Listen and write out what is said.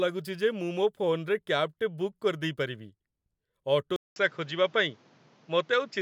ଲାଗୁଚି ଯେ ମୁଁ ମୋ' ଫୋନ୍‌ରେ କ୍ୟାବ୍‌ଟେ ବୁକ୍ କରିଦେଇପାରିବି । ଅଟୋ ରିକ୍ସା ଖୋଜିବା ପାଇଁ ମତେ ଆଉ